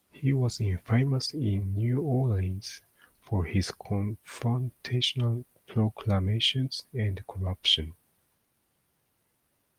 He was infamous in New Orleans for his confrontational proclamations and corruption.